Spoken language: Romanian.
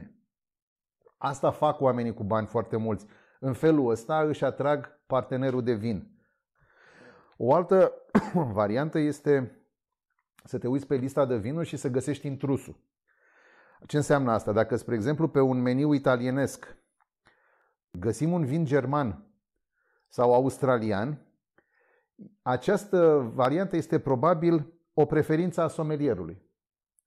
Asta fac oamenii cu bani foarte mulți. În felul ăsta își atrag partenerul de vin. O altă variantă este să te uiți pe lista de vinuri și să găsești intrusul. Ce înseamnă asta? Dacă, spre exemplu, pe un meniu italienesc găsim un vin german sau australian, această variantă este probabil o preferință a somelierului,